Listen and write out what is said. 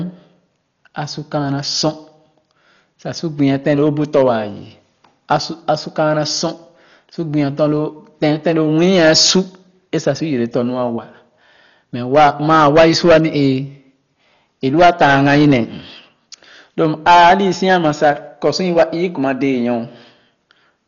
a su kaana sor sa su gbia ten loo nu tɔ waa yii a su a su kaana sor su gbi tɔn lo ten ten lok muii ɛɛ su y ɛre tɔ̃ nua wa mɛ wa maa wa e su a m-ee e lua taaga i-ne lo maa ali si ama sa kɔ sor i wa ii kuma dɛɛnyɔɔ